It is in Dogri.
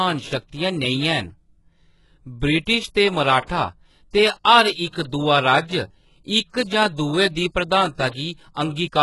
शक्तियां नेईं हैन , ब्रिटिश ते मराठा, ते हर इक दूआ राज्य इक जां दुए दी प्रधानता गी अंगीकार